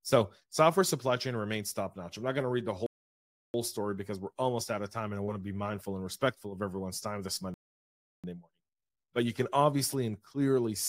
So, software supply chain remains top notch. I'm not going to read the whole story because we're almost out of time and I want to be mindful and respectful of everyone's time this Monday morning. But you can obviously and clearly see